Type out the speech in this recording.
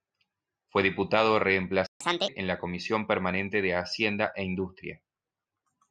Fue Diputado reemplazante en la Comisión Permanente de Hacienda e Industria.